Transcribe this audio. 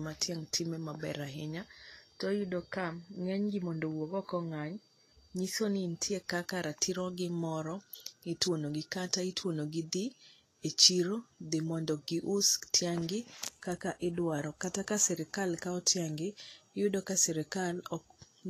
ma tiang time maber ahinya to iyudo ka ng'eny ji mondo owuo oko ong'any nyiso ni nitite kaka ratirogi moro ituono gi kata ituono gi dhi chiro dhi mondo gi us ting' gi kaka idwaro ,kata ka sirikal kawo ting' gi iyudo ka sirikal ok